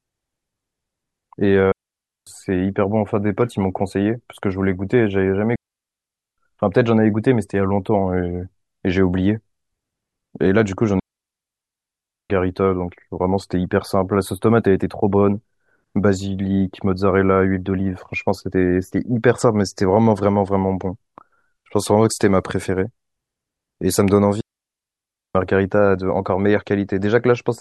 Et euh, c'est hyper bon. Enfin, des potes, ils m'ont conseillé parce que je voulais goûter. J'avais jamais Enfin, peut-être j'en avais goûté, mais c'était il y a longtemps hein, et, et j'ai oublié. Et là, du coup, j'en margarita. Donc, vraiment, c'était hyper simple. La sauce tomate, elle était trop bonne. Basilic, mozzarella, huile d'olive. Franchement, c'était c'était hyper simple, mais c'était vraiment, vraiment, vraiment bon. Je pense vraiment que c'était ma préférée. Et ça me donne envie margaritas de encore meilleure qualité. Déjà que là, je pense que